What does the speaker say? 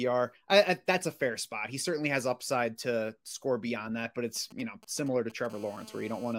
I, I, that's a fair spot. He certainly has upside to score beyond that, but it's, you know, similar to Trevor Lawrence, where you don't want